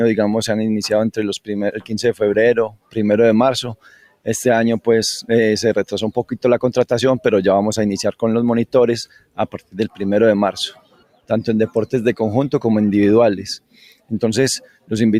digamos, se han iniciado entre los el 15 de febrero, primero de marzo. Este año pues eh, se retrasó un poquito la contratación, pero ya vamos a iniciar con los monitores a partir del primero de marzo, tanto en deportes de conjunto como individuales. Entonces los